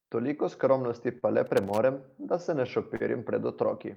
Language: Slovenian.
Toliko skromnosti pa le premorem, da se ne šopirim pred otroki.